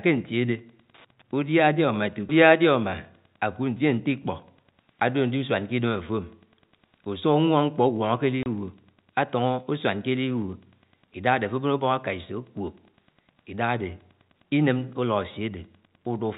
ké ntie adé udíá iké ntié adé udíá diá úmá aluíd ntié nté íũpó alísuán ké idém afómì usuk nwòñg mkpọ ùnwongó ké alũiwúo, afóngó úsuàn ke àlúiwólo, ídáhà ade íném ulóasíí atté údúk